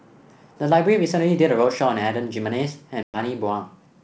the library recently did a roadshow on Adan Jimenez and Bani Buang